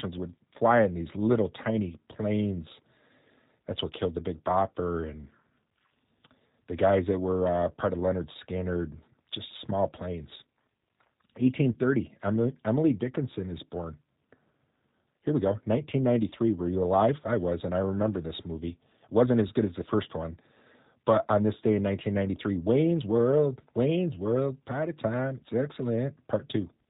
would fly in these little tiny planes. That's what killed the Big Bopper and the guys that were uh, part of Lynyrd Skynyrd, just small planes. 1830, Emily, Emily Dickinson is born. Here we go. 1993. Were you alive? I was, and I remember this movie. It wasn't as good as the first one, but on this day in 1993, Wayne's World, Wayne's World, Party Time, it's excellent. Part two